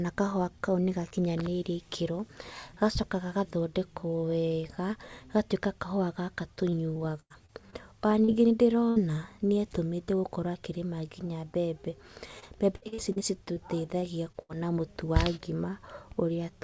kana kahũa kau nĩgakinyanĩirie ikĩro, gagacoka gagathondekwo wega, gagatuĩka kahũa gaka tũnyuaga. Ona ningĩ nĩndĩrona, nĩetũmĩte gũkorwo akĩrĩma kinya mbembe. Mbembe ici nĩcitũteithagia kuona mũtu wa ngima ũrĩa